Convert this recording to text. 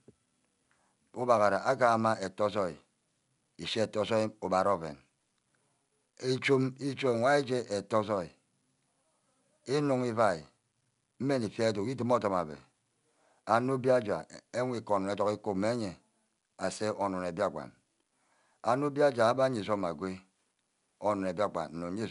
ubagara oven hara agam-ma etho ojoi. eshi etho ojoi ugbara oven echum wey ari eje etho ojoi. enuggi îvai. mmeni ífíat edug ídímí osunme amme. ano-bia aja. enu ku mme educk enyea asa onun bíakpan. ano-obia aja aye ízum agoi. onun bíakpan nní íya